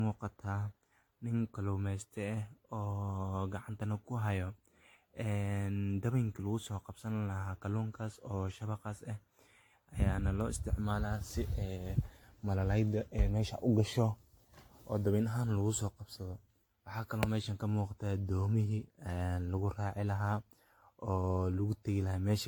muuqataa nin kalluumeysata ah oo gacanta ku hayo dabinka lagu soo qabsan lahaa kalluunkaas. Shabaqas ayaa loo isticmaalaa si ay malaaydu halkaas ay u gasho oo dabiin ahaan looga soo qabsado. Waxaa kale oo meesha ka muuqda doomihii lagu raaci lahaa oo lagu tagi lahaa meesha